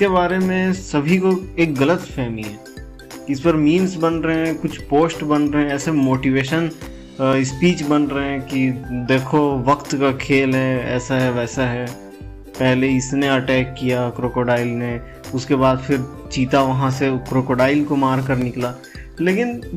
बारे में सभी को एक गलत फहमी है इस पर मीम्स बन रहे हैं कुछ पोस्ट बन रहे हैं ऐसे मोटिवेशन स्पीच बन रहे हैं कि देखो वक्त का खेल है ऐसा है वैसा है पहले इसने अटैक किया क्रोकोडाइल ने उसके बाद फिर चीता वहाँ से क्रोकोडाइल को मार कर निकला लेकिन